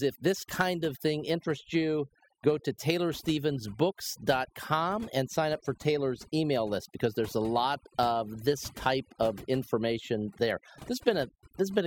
if this kind of thing interests you, go to taylorstevensbooks.com and sign up for Taylor's email list because there's a lot of this type of information there. This has been a this has been a